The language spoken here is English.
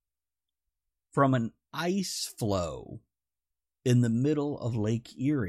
from an ice floe in the middle of Lake Erie